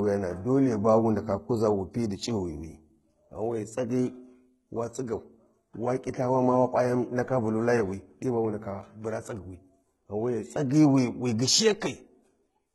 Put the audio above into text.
wayanu dole ba wu ndake kuza wu pi di cuwuwi ghan bura tsagyuwi ghan we’e tsagyi wa tsigali wa khitha ma yam ndake vulu layiwi di bawu ndake kura tsagyawi ghan we’e tsagyi wi gyishiyakai